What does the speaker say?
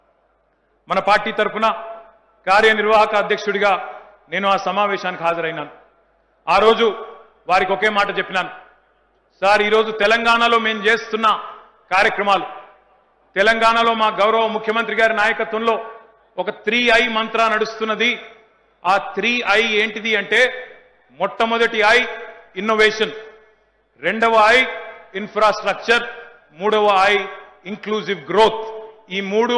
మన పార్టీ తరఫున కార్యనిర్వాహక అధ్యక్షుడిగా నేను ఆ సమావేశానికి హాజరైనాను ఆ రోజు వారికి ఒకే మాట చెప్పినాను సార్ ఈరోజు తెలంగాణలో మేము చేస్తున్న కార్యక్రమాలు తెలంగాణలో మా గౌరవ ముఖ్యమంత్రి గారి నాయకత్వంలో ఒక త్రీ ఐ మంత్ర నడుస్తున్నది ఆ త్రీ ఐ ఏంటిది అంటే మొట్టమొదటి ఐ ఇన్నోవేషన్ రెండవ ఐ ఇన్ఫ్రాస్ట్రక్చర్ మూడవ ఐ ఇంక్లూజివ్ గ్రోత్ ఈ మూడు